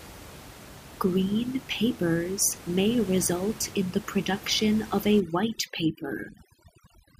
Green papers may result in the production of a white paper.